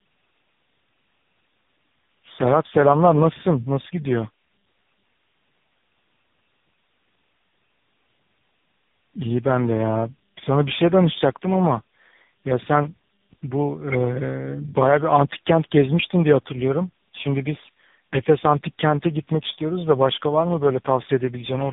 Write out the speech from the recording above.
Serhat selamlar nasılsın? Nasıl gidiyor? İyi ben de ya. Sana bir şey danışacaktım ama ya sen bu eee baya bir antik kent gezmiştin diye hatırlıyorum. Şimdi biz Efes Antik Kent'e gitmek istiyoruz da başka var mı böyle tavsiye edebileceğin oraya